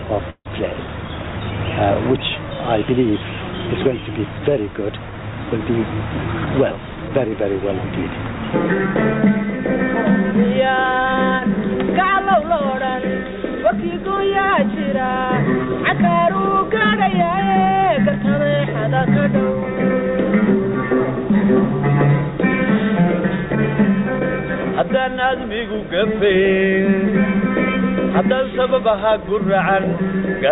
of this play, uh, which I believe is going to be very good, will be well, very, very well indeed. Yeah. I haddaan aadmigu gafayn haddaan sababaha guracan